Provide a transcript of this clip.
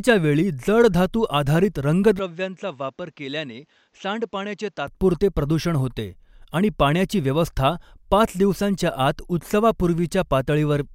वेळी जड धातू आधारित रंगद्रव्यांचा वापर केल्याने सांडपाण्याचे तात्पुरते प्रदूषण होते, आणि पाण्याची व्यवस्था पाच दिवसांच्या आत उत्सवापूर्वीच्या पातळीवर